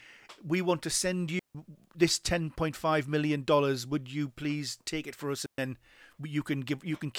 We want to send you this ten point five million dollars. Would you please take it for us, then you can give you can